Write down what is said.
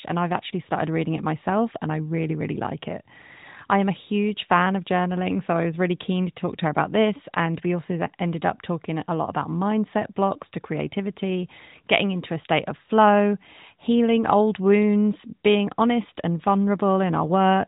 and I've actually started reading it myself, and I really, really like it. I am a huge fan of journaling, so I was really keen to talk to her about this. And we also ended up talking a lot about mindset blocks to creativity, getting into a state of flow, healing old wounds, being honest and vulnerable in our work